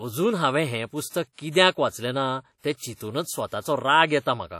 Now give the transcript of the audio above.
अजून हांवें हें पुस्तक कित्याक वाचलें ना तें चिंतूनच स्वताचो राग येता म्हाका.